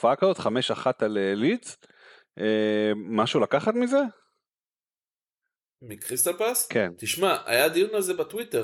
כזאת 5-1 על לידס משהו לקחת מזה? מקריסטל פלאס? כן. תשמע היה דיון על זה בטוויטר